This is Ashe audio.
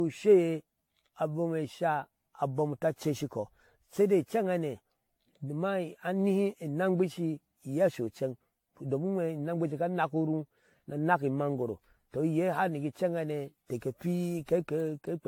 shiye abome she abom ta cesikɔ, saidai incenhane amma anili inangwizi iye soh inchehane, domin u wɛɛ inangwizi ka nak uro na nak umangoro, tɔɔ iye har niki enchenhane